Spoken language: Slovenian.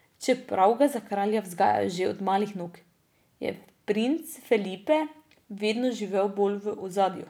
Čeprav ga za kralja vzgajajo že od malih nog, je princ Felipe vedno živel bolj v ozadju.